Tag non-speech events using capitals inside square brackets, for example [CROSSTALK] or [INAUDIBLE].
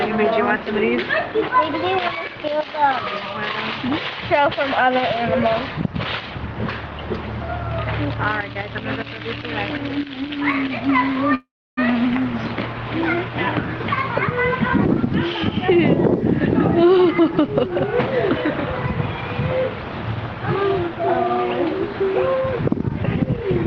animals. Maybe you want some of these? Maybe they want to steal the show from other animals. Alright guys, I'm going to throw this away. [LAUGHS]